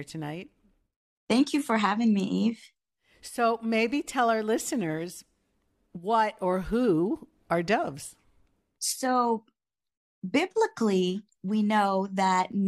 tonight. Thank you for having me, Eve. So, maybe tell our listeners what or who are doves? So, biblically, we know that